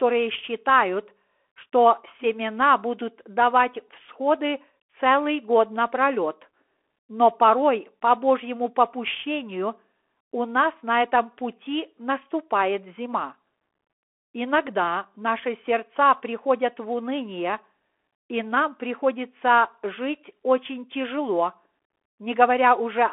которые считают, что семена будут давать всходы целый год напролет. Но порой по Божьему попущению у нас на этом пути наступает зима. Иногда наши сердца приходят в уныние, и нам приходится жить очень тяжело, не говоря уже